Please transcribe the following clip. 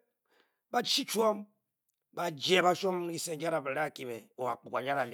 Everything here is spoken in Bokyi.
ba chi chwom ba'jeē bachwom kyisé nkyi da rē a'kyi me akpuga nyi a'da